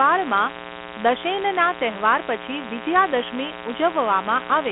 નેપાળમાં દશૈનના તહેવાર પછી વિજયાદશમી ઉજવવામાં આવે